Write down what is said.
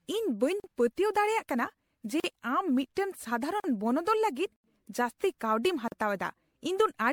ᱤᱧ ᱵᱟᱹᱧ ᱯᱟᱹᱛᱭᱟᱹᱣ ᱫᱟᱲᱮᱭᱟᱜ ᱠᱟᱱᱟ ᱡᱮ ᱟᱢ ᱢᱤᱫᱴᱟᱝ ᱥᱟᱫᱷᱟᱨᱚᱱ ᱵᱚᱱᱚᱫᱚᱞ ᱞᱟᱹᱜᱤᱫ ᱡᱟᱹᱥᱛᱤ ᱠᱟᱹᱣᱰᱤ ᱮᱢ ᱦᱟᱛᱟᱣ ᱮᱫᱟ ᱾ ᱤᱧ ᱫᱚᱧ